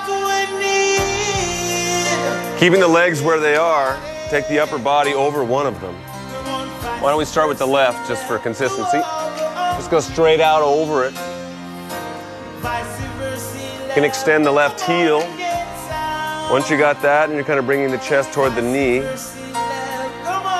we need. Keeping the legs where they are, take the upper body over one of them. Why don't we start with the left just for consistency? Just go straight out over it. You can extend the left heel. Once you got that, and you're kind of bringing the chest toward the knee,